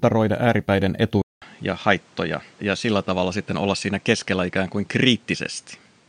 ääripäiden etuja ja haittoja ja sillä tavalla sitten olla siinä keskellä ikään kuin kriittisesti.